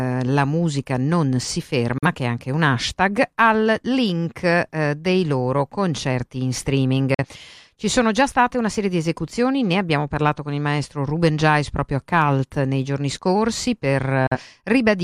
eh, La musica non si ferma, che è anche un hashtag, al link eh, dei loro concerti in streaming. Ci sono già state una serie di esecuzioni, ne abbiamo parlato con il maestro Ruben Giais proprio a CALT nei giorni scorsi per eh, ribadire